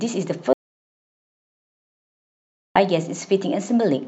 this is the first I guess it's fitting and symbolic